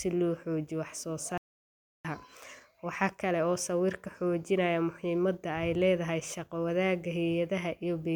si loo xoojiyo wax soo saarka waxaa kale uu sawiirka xoojinaaya muhiimada aay ledahay, shaqa wadaaga haayadaha iyo